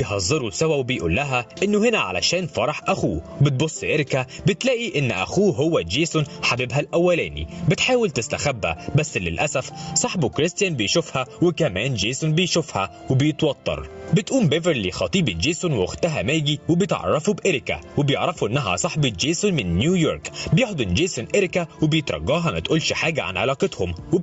وبيهزروا سوا وبيقول لها إنه هنا علشان فرح أخوه بتبص إريكا بتلاقي إن أخوه هو جيسون حبيبها الأولاني بتحاول تستخبى بس للأسف صاحبه كريستيان بيشوفها وكمان جيسون بيشوفها وبيتوتر بتقوم بيفرلي خطيبة جيسون واختها ماجي وبتعرفوا بإريكا وبيعرفوا إنها صاحبة جيسون من نيويورك بيحضن جيسون إريكا وبيترجاها ما تقولش حاجة عن علاقتهم